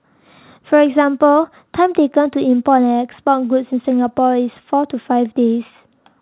for example time taken to import and export goods in Singapore is four to five days